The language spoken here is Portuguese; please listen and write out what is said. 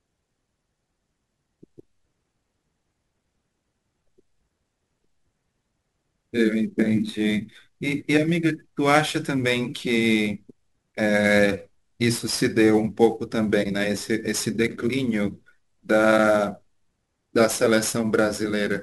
Eu entendi. E, e, amiga, tu acha também que é, isso se deu um pouco também, né? Esse, esse declínio da, da seleção brasileira